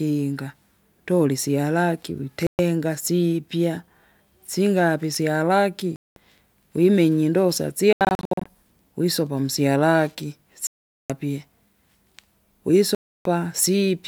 tuvakinga. Tole isyalaki witenga sipya, singapya isyalaki, wimenye indosa syaho, wisopa musyalaki singapye. Wisopa siipya